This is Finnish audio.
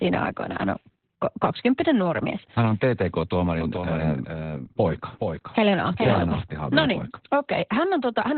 Siinä aikoina hän on 20 nuori mies. Hän on TTK-tuomarin äh, poika. Helena Ahti Helena Ahtihalmi No niin, okei. Okay. Hän, on tota, hän